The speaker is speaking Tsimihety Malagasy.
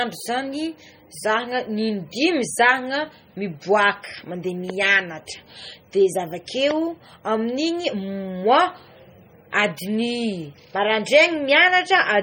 zagny zagna indimy zagna miboaka mandeha mianatre de za avakeo amignigny moa andignigny maraindraigny mianatrà